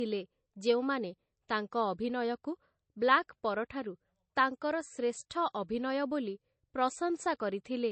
ଯେଉଁମାନେ ତାଙ୍କ ଅଭିନୟକୁ 'ବ୍ଲାକ୍' ପରଠାରୁ ତାଙ୍କର ଶ୍ରେଷ୍ଠ ଅଭିନୟ ବୋଲି ପ୍ରଶଂସା କରିଥିଲେ ।